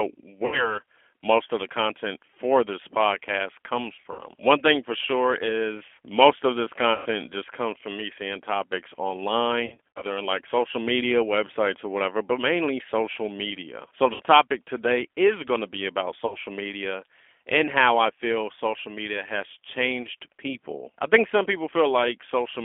where most of the content for this podcast comes from. One thing for sure is most of this content just comes from me seeing topics online, whether in like social media, websites, or whatever, but mainly social media. So the topic today is going to be about social media and how I feel social media has changed people. I think some people feel like social